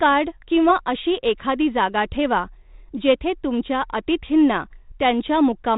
card किंवा अशी एखादी जागा ठेवा, जेथे तुमच्या अतिथींना त्यांच्या